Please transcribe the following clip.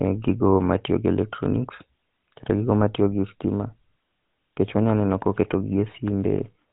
gigo matiyo gi electronics kata gigo matiyo gi sitima. Ochung' aneno ka oketo gi e simbe,